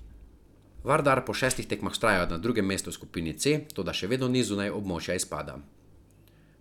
Vardar po šestih tekmah vztraja na drugem mestu v skupini C, toda še vedno ni zunaj območja izpada.